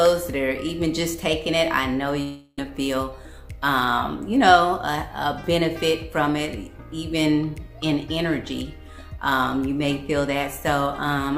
those that are even just taking it. I know you're gonna feel, um, you know, a, a benefit from it, even in energy. Um, you may feel that. So um,